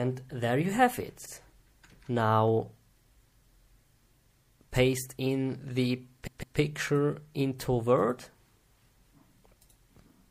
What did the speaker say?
And there you have it. Now paste in the picture into Word